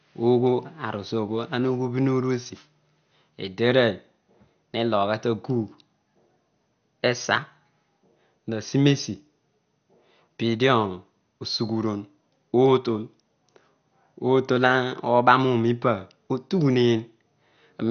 ogho arusu obho obhio oruosi edearooy heloghugha tagugh esa nasinesi peed osughu roon otol otol ogba anuun ipabho otughu hen asoen